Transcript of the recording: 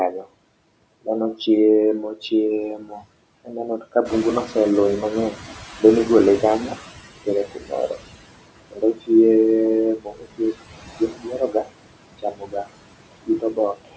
kanyo, then ochiemo ochiemo. Ka ineno ka bungu no oseluny mang'eny, then igole kanyo itere kumoro. Gin giheroga chamoga it oboke.